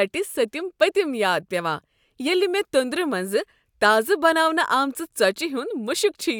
لٹہ سٔتم پٔتم یاد پیوان ییٚلہ مےٚ تندور منٛز تازہٕ بناونہٕ آمژِ ژۄچہ ہنٛد مشک چھ